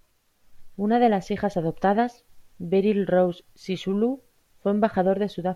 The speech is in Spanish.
Una de las hijas adoptadas, Beryl Rose Sisulu, fue Embajador de Sudáfrica